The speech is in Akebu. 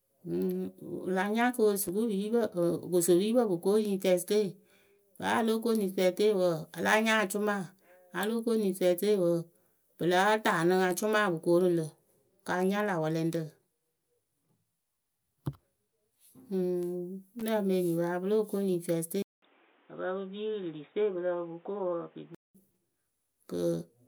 Ǝŋ wɨ la nya kɨ osukupipǝ o okosopipǝ pɨ ko unitɛsɨte wǝ́ a lóo ko univɛsɨte wǝǝ a láa nya acʊma wǝ́ a lóo ko univɛsɨte wǝǝ pɨ láa taanɨ acuma pɨ koonu lǝ̈ ka nya lä wɛlɛŋrǝ.,Ǝŋ ŋ́ lǝǝmɨ enyipǝ ya pɨ lóo ko univɛsɨte ǝ pǝ pɨ kpii rɨ lise pɨ lǝh pǝ pɨ po ko wǝǝ pɨ kpii kɨ